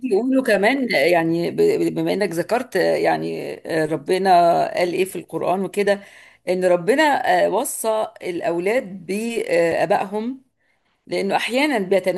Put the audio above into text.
بيقولوا كمان يعني ب- ب- بما انك ذكرت آه، يعني آه، ربنا قال ايه في القرآن وكده ان ربنا آه، وصى الاولاد بابائهم لأنه أحيانا بيتناسوا